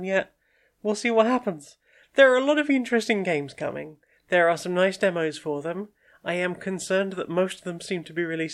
yet. We'll see what happens. There are a lot of interesting games coming. There are some nice demos for them. I am concerned that most of them seem to be releasing